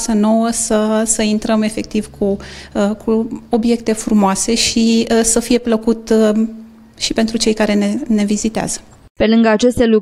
nouă să, să intrăm efectiv cu, uh, cu obiecte frumoase și uh, să fie plăcut uh, și pentru cei care ne, ne vizitează. Pe lângă aceste